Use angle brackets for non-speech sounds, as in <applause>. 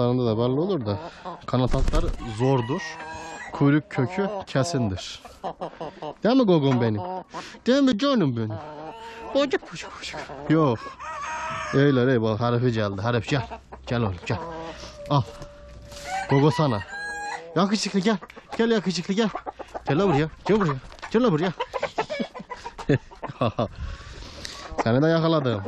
atlarında da belli olur da kanat atlar zordur kuyruk kökü kesindir. Değil mi gogum benim? Değil mi canım benim? Bocuk bocuk bocuk. Yok. Eyler ey bak harfi geldi. Harf gel. Gel oğlum gel. Al. Gogo sana. Yakışıklı gel. Gel yakışıklı gel. Gel buraya. Gel buraya. Gel buraya. <laughs> Seni de yakaladım.